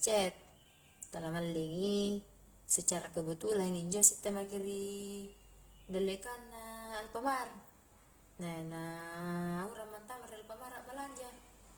chat-chat, tala mallingi secara kebetulan injo sitte maki ri dallekangna alfamart, na-na urangma antama ri alfamart a' balanja.